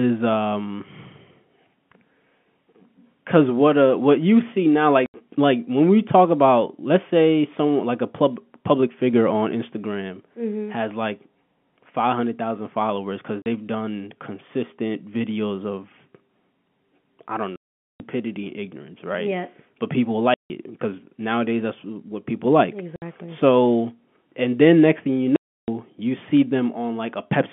is um because what uh what you see now like like when we talk about let's say someone like a pub, public figure on instagram mm-hmm. has like 500000 followers because they've done consistent videos of i don't stupidity ignorance right yeah but people like it because nowadays that's what people like. Exactly. So, and then next thing you know, you see them on like a Pepsi